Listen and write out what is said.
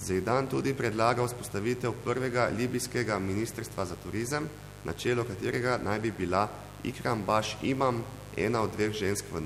Zejdan tudi predlaga vzpostavitev prvega libijskega ministrstva za turizem, na čelu katerega naj bi bila Ikram Baš Imam, ena od dveh žensk v